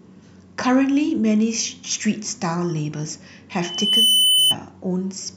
currently many street style labels have taken their own